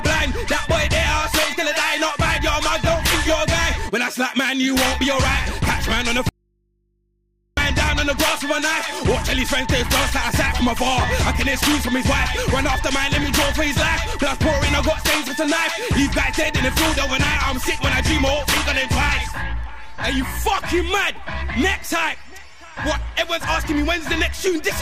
blind. That boy there, I swear he's gonna die. Not bad, your man, don't think you're a guy. When I slap man, you won't be alright man on the man down on the grass with a knife. Watch his friends take dance like a sack from bar. I can excuse from his wife. Run after man, let me draw for his life. Plus pouring, I got stains with a knife. These guys dead in the field overnight. I'm sick when I dream or think of them twice. Are you fucking mad? Next hype. What? Everyone's asking me when's the next tune. This